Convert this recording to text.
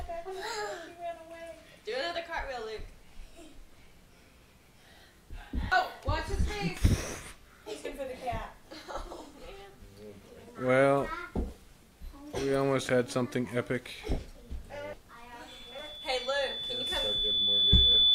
back. She ran away. Do another cartwheel, Luke. Whoa! Watch his face. He's looking for the cat. Oh man. Well, we almost had something epic.